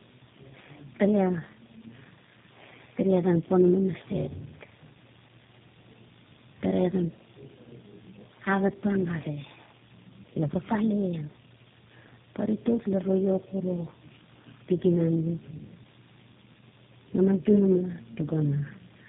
tale tale gan ponama mast, taregan gat pang are la fafaleang. Pa ritot la toiap uro giginanim laman tunama, tugama